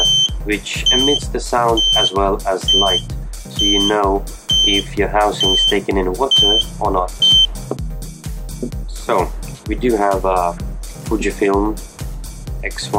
which emits the sound as well as light so you know if your housing is taken in water or not. So we do have a Fujifilm